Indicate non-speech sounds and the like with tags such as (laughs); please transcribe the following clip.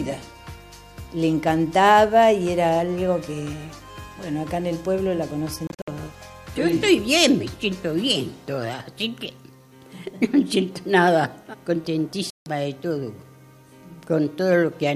le encantaba y era algo que, bueno, acá en el pueblo la conocen todos. Yo estoy bien, me siento bien toda, así que (laughs) no siento nada, contentísima de todo, con todo lo que han